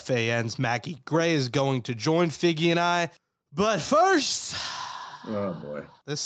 Maggie Gray is going to join Figgy and I. But first, Oh boy. This